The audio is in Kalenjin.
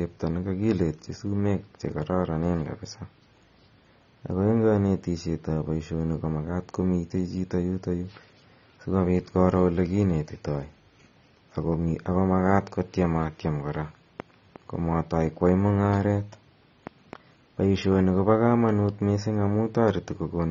chepto ne kakjletchi sumek che kararanen kapisa, ako eng' kanetishetap poishoni ko makat ko mitei chito yutayu koro ole kinetitai. Ako makat kotiem a tiem kora komatai koai mung'aret. Poishoni ko pa kamanut missing' amu tareti kokon